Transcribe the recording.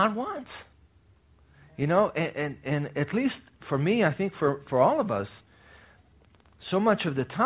wants. You know, and, and, and at least for me, I think for, for all of us, so much of the